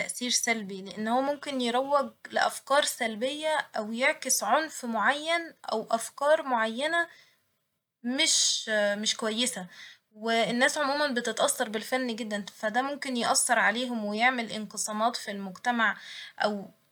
تأثير سلبي ، لإن هو ممكن يروج لأفكار سلبية أو يعكس عنف معين أو أفكار معينة مش مش كويسة ، والناس عموما بتتأثر بالفن جدا ، فده ممكن يأثر عليهم ويعمل انقسامات ف المجتمع أو